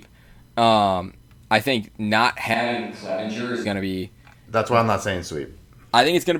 Um, I think not having Clevinger is going to be. That's why I'm not saying sweep. I think it's going to